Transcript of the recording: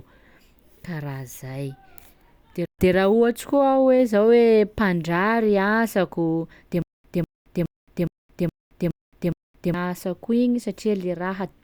karaha zay; de raha ohatsy koa aho hoe zao hoe mpandrary asako de asako igny satria le raha